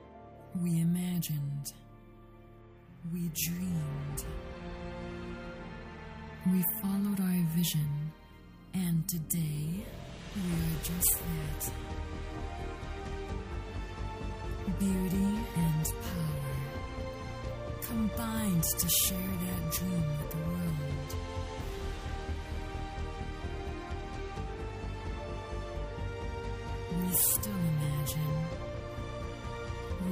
we imagined, we dreamed, we followed our vision, and today we are just that. Beauty and power combined to share that dream We still imagine. We